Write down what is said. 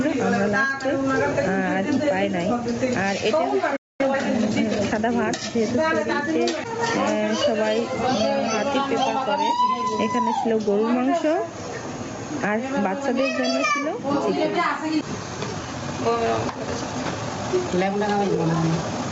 আমরা লাস্টে আর পাই নাই আর এটা হচ্ছে সাদা ভাত যেহেতু সবাই হাতি পেপার করে এখানে ছিল গরুর মাংস আর বাচ্চাদের জন্য ছিল চিকেন খাওয়াই